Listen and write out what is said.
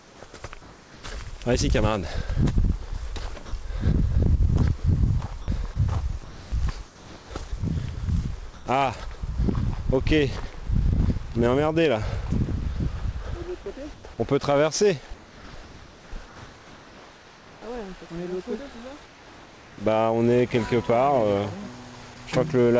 Par ici, camarade. Ah, ok. On est emmerdé là. On peut traverser. Ah ouais, on, est de l'autre côté, Bah, on est quelque part. Euh, je crois que la